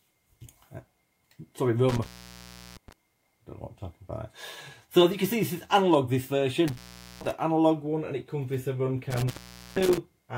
sorry, Roma Don't know what I'm talking about. So as you can see, this is analog, this version. the analog one and it comes with a Runcam